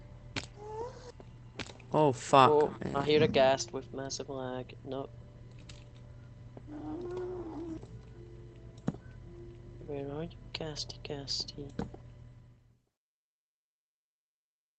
Oh fuck. Oh, I hear a ghast with massive lag. No. Where are you, ghasty ghasty? And loads of gravel.